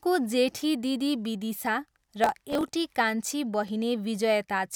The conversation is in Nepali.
उनको जेठी दिदी बिदिशा र एउटी कान्छी बहिनी विजयता